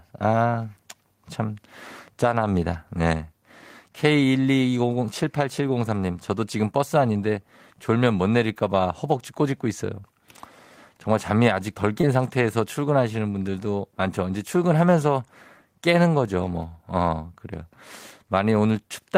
아, 참 짠합니다. 네. k 1 2 2 0 7 8 7 0 3님 저도 지금 버스 아닌데 졸면 못 내릴까봐 허벅지 꼬집고 있어요. 정말 잠이 아직 덜 깬 상태에서 출근하시는 분들도 많죠. 이제 출근하면서 깨는 거죠, 뭐. 어, 그래요. 많이 오늘 춥다는